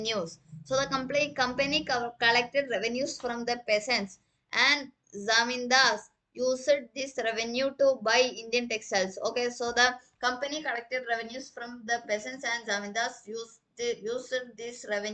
revenues so the company company collected revenues from the peasants and zamindars used this revenue to buy indian textiles okay so the company collected revenues from the peasants and zamindars used used this revenue